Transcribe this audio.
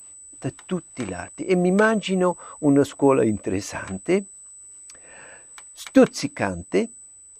da tutti i lati e mi immagino una scuola interessante, stuzzicante,